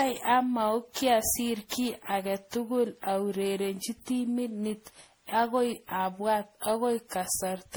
amau kiasir ki age tugul aurerenchini timit nit, ak akoi apwat akoi